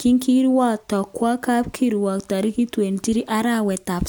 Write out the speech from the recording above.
kewekto kwo kapkirwok torikit 23arawet tab